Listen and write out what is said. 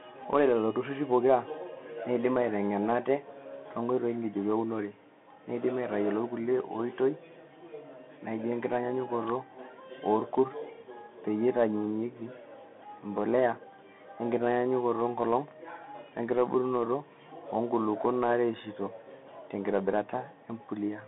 Ore lelo tururi pokira neidim aiteng'ena ate nkoitoi ng'ejuko eunore, neidim atayiolo kulie oitoi naijio enkitayunoto oorkurt peyie eitayunyieki empuliya, enkitayunoto enkolong' wenkitobirunoto oo nkukuni naretisho tenkitobirata empuliya.